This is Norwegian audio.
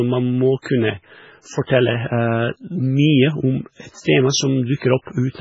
man må kunne fortelle mye om et tema som dukker opp uten